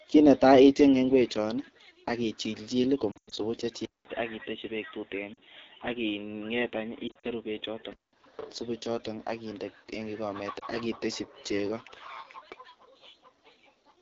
Kit netai ichenge ingwek chon akichil chil komang subu chechiket akiteshi bek tuten akinget icheru bek choton ak subu choton akiteshi chego